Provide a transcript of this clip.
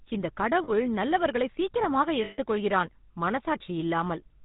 இந்த கடவுள் நல்லவர்களை சீக்கிரமாக எடுத்துகொள்கிறான். மனசாட்சி இல்லாமல்.